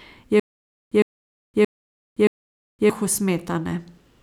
Je vrhu smetane.